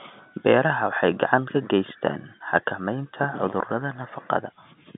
Beeraha Beeraha waxay gacan ka geystaan ??xakamaynta cudurrada nafaqada.